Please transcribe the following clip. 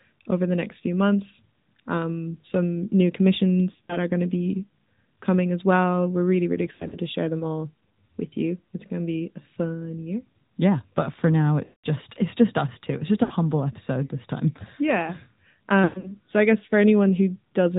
over the next few months. Um, some new commissions that are going to be coming as well. We're really, really excited to share them all with you. It's going to be a fun year. Yeah, but for now it's just it's just us two. It's just a humble episode this time. Yeah. Um, so I guess for anyone who doesn't